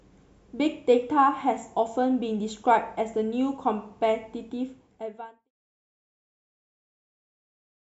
Big Data has often been described as the new competitive advantage for companies to outperform their